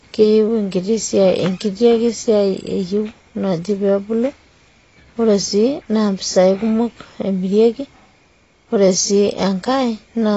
enkiti siai eyieu naaji peee ebulu, naa mpisai kumok emirieki. ore enkae